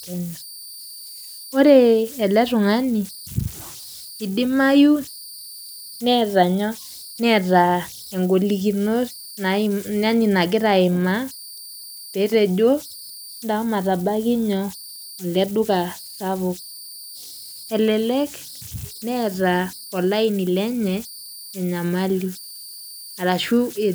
Kenya ore eletungani edimayu neeta ngolikinot nagira aimaa petejo ntosho matabaki ele duka sapukbelelek neeta olaini lenye enyamali ashu